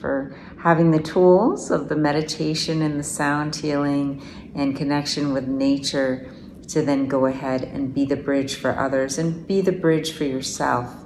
for having the tools of the meditation and the sound healing and connection with nature to then go ahead and be the bridge for others and be the bridge for yourself